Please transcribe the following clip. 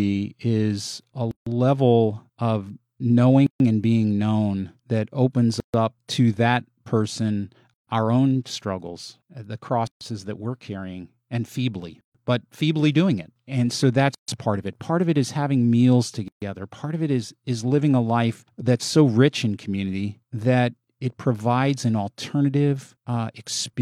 is a level of knowing and being known that opens up to that person our own struggles, uh, the crosses that we're carrying, and feebly, but feebly doing it. And so that's part of it. Part of it is having meals together. Part of it is is living a life that's so rich in community that it provides an alternative uh,